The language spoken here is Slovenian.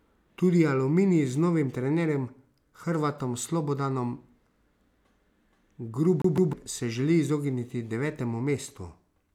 Tudi Aluminij z novim trenerjem, Hrvatom Slobodanom Gruborjem, se želi izogniti devetemu mestu.